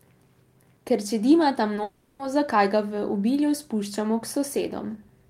Ker če dima tam zakaj ga v obilju spuščamo k sosedom?